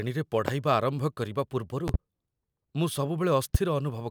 ଶ୍ରେଣୀରେ ପଢ଼ାଇବା ଆରମ୍ଭ କରିବା ପୂର୍ବରୁ ମୁଁ ସବୁବେଳେ ଅସ୍ଥିର ଅନୁଭବ